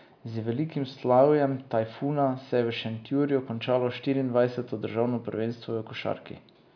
Z velikim slavjem Tajfuna se je v Šentjurju končalo štiriindvajseto državno prvenstvo v košarki.